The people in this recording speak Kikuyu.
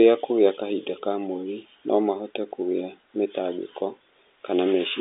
ũrĩa kũrĩkia kahinda ka mweri no mahote kũgĩa mĩtangĩko kana meciria